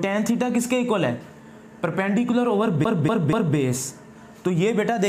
ten theta किसके equal है perpendicular over base तो ये बेटा